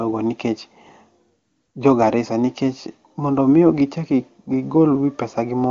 jogo nikech jo Garissa, nkech mondo mi o gichaki gigol wii pesa gi